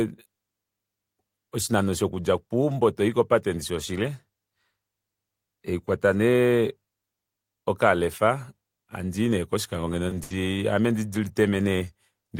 oshinano shokudja keumbo toyi kopate ndishi oshile haikwata nee okalefa handii nee koshikango ngeno ndi ame ndiditeme nee